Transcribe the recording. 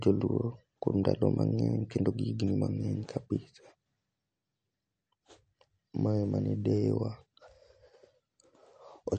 joluo kuom ndalo mangeny kendo gi higni mangeny kabisa. Mae emane deyewa